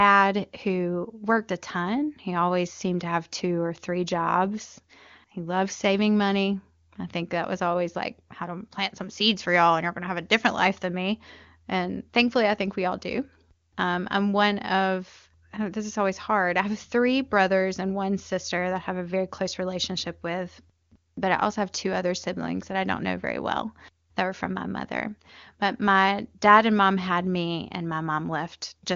dad, who worked a ton, he always seemed to have two or three jobs. He loved saving money. I think that was always like how to plant some seeds for y'all, and you're going to have a different life than me. And thankfully, I think we all do. Um, I'm one of, this is always hard. I have three brothers and one sister that I have a very close relationship with, but I also have two other siblings that I don't know very well that were from my mother. But my dad and mom had me, and my mom left